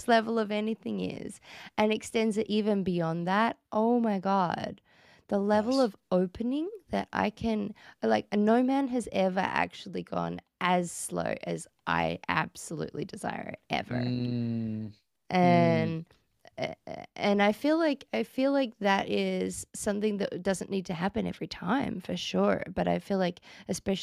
yep. level of anything is, and extends it even beyond that, oh my God. The level of opening that I can, like, no man has ever actually gone as slow as I absolutely desire it ever. Mm. And. Mm and I feel like I feel like that is something that doesn't need to happen every time for sure. But I feel like especially